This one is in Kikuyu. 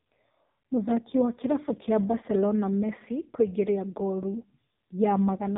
Mũthaki wa Kĩrabu kĩa Barcelona Messi kũingĩria ngolu ya magana